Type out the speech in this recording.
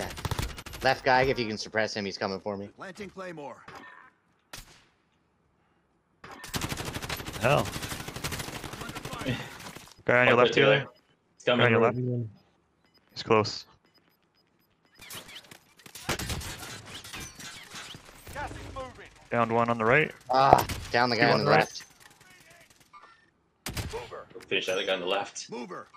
That left guy, if you can suppress him, he's coming for me. Planting Claymore. Hell. Guy on your left, Taylor. He's coming. on your left. He's close. Downed one on the right. Ah, down the guy on the right. left. Finish that guy on the left. Mover.